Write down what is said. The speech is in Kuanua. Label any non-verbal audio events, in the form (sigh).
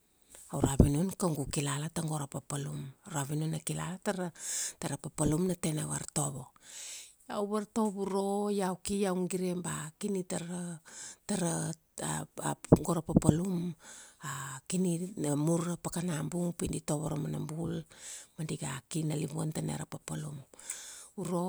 Aura vinun kaugu kilala tago ra papalum. Aura vinun na kilala tara papalum na tena vartovo. Iau vartovo uro, iau ki iau gire ba, kini tara, tara (hesitation) go ra papalum, (hesitation) kini na mur ra pakana bung pi tovo ra mana bul, ma di ga ki nalivuan tana ra papalum. Uro,